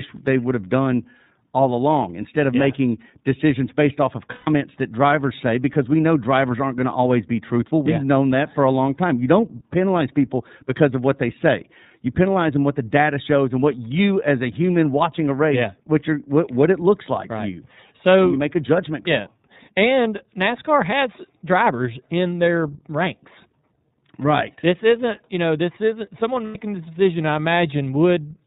they would have done all along instead of yeah. making decisions based off of comments that drivers say because we know drivers aren't going to always be truthful. We've yeah. known that for a long time. You don't penalize people because of what they say. You penalize them what the data shows and what you as a human watching a race, yeah. what, what, what it looks like right. to you. So and you make a judgment call. Yeah. And NASCAR has drivers in their ranks. Right. This isn't, you know, this isn't someone making the decision I imagine would